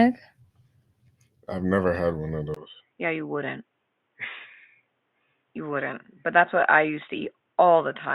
egg. I've never had one of those. Yeah, you wouldn't. you wouldn't. But that's what I used to eat all the